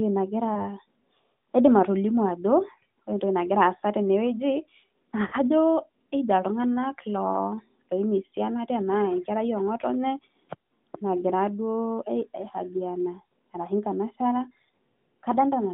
nakira kaidim atolimu ajo ntoki nakira aasayu teneweji naakajo eita ltunganak oimiissiiana oo nkarai engotennye naagira duo hagiana arashu nkanashara kadolita